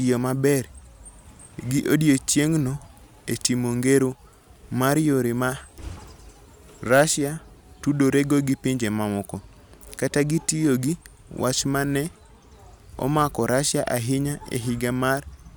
maber gi odiechieng'no e timo ngero mar yore ma Russia tudorego gi pinje mamoko, ka gitiyo gi wach ma ne omako Russia ahinya e higa mar